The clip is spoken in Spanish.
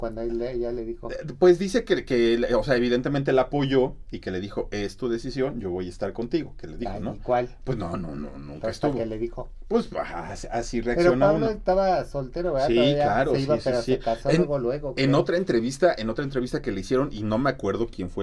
cuando ella le dijo? Eh, pues dice que, que, o sea, evidentemente la apoyó y que le dijo, esto, de yo voy a estar contigo, que le dijo, ¿no? ¿Y cuál? Pues no, no, no, nunca pues, estuvo. ¿Qué le dijo? Pues ah, así reaccionó. Pero Pablo estaba soltero, ¿verdad? Sí, claro. Se iba, luego, En otra entrevista, en otra entrevista que le hicieron, y no me acuerdo quién fue